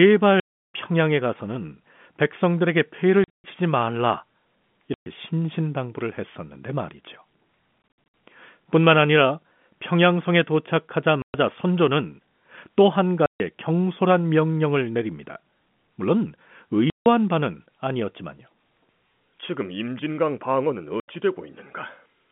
제발 평양에 가서는 백성들에게 폐를 끼치지 말라 이렇게 신신당부를 했었는데 말이죠. 뿐만 아니라 평양성에 도착하자마자 선조는 또 한 가지의 경솔한 명령을 내립니다. 물론 의도한 바는 아니었지만요. 지금 임진강 방어는 어찌되고 있는가?